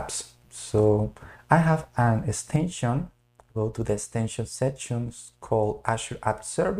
Apps. So I have an extension go to the extension sections called Azure App Service